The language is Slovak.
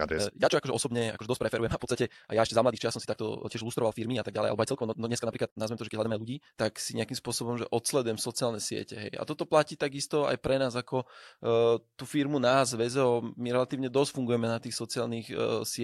adres. E, ja čo akože osobne akože dosť preferujem a v podstate a ja ešte za mladých čias som si takto e, tiež lustroval firmy a tak ďalej, alebo aj celkovo, no, no dneska napríklad nazvem to, že keď hľadáme aj ľudí, tak si nejakým spôsobom, že odsledujem sociálne siete, hej. A toto platí takisto aj pre nás, ako uh, tú firmu nás, VZO, my relatívne dosť fungujeme na tých sociálnych uh,